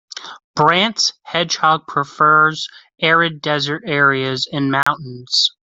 Brandt's hedgehog prefers arid desert areas and mountains.